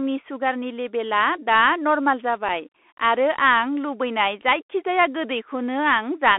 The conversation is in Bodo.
आंनि सुगारनि लेबेलआ दा नर्माल जाबाय आरो आं लुबैनाय जायखिजाया गोदैखौनो आं